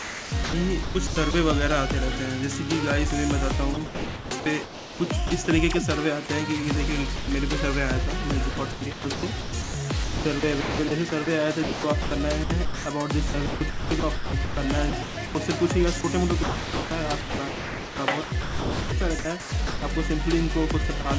कि कुछ सर्वे वगैरह आते रहते हैं जैसे कि गाइस मैं बताता हूँ कि इस पर कुछ इस तरीके के सर्वे आते हैं कि देखिए मेरे पे सर्वे आया था मैंने रिकॉर्ड कर लिया था उसको ये सर्वे अवेलेबल ऐसे सर्वे आया था जिसको आप करना है अबाउट दिस सर्वे कुछ पूछेगा आपको करना है उससे पूछेगा छोटे मोटे क्वेश्चन पूछता है आपके बारे में थोड़ा बहुत भी पूछता रहता है आपको सिंपली इनको कुछ